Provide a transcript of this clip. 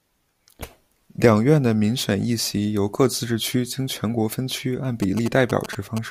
两院的民选议席由各自治区经全国分区按比例代表制方式